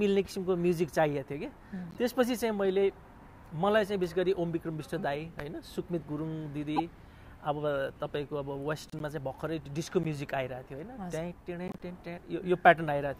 मिल्ने किसिमको म्युजिक चाहिएको थियो कि त्यसपछि चाहिँ मैले मलाई चाहिँ विशेष गरी ओम विक्रम विष्ट दाई होइन सुकमित गुरुङ दिदी अब तपाईँको अब वेस्टर्नमा चाहिँ भर्खरै डिस्को म्युजिक आइरहेको थियो होइन ट्याङ टेन टेन ट्याङ यो यो प्याटर्न आइरहेको